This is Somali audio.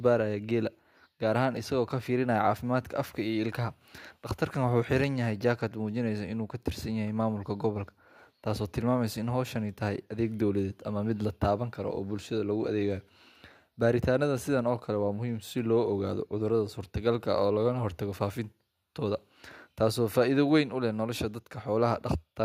baaraya geela, gaar ahaan isagoo ka fiirinaya caafimaadka afka iyo ilkaha. Dhaqtarkan waxa uu xiran yahay jaakad muujinaysa inuu ka tirsan yahay maamulka gobolka, taasoo tilmaamaysa in howshani tahay adeeg dowladeed ama mid la taaban karo oo bulshada loogu adeegayo. Baaritaannada sidan oo kale ah waa muhiim si loo ogaado cudurrada suurtagalka ah loogana hortago faafitaankooda, taasoo faa’iido weyn u leh nolosha dadka xoolo dhaqatada